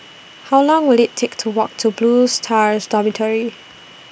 How Long Will IT Take to Walk to Blue Stars Dormitory